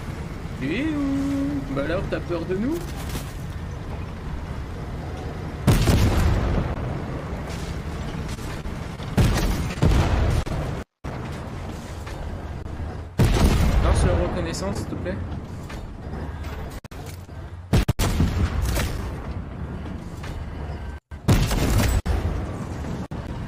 t'as peur de nous Lance la reconnaissance, s'il te plaît.